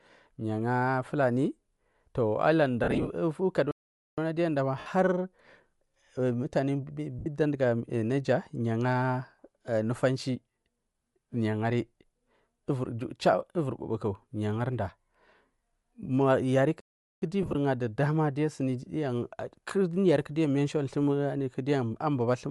yu angari falani to aladariyu mudan nupe indigo niger yu angai nufachi cha wur mbu mbu ku ma yariku dadama giu ivur gariku michigwanum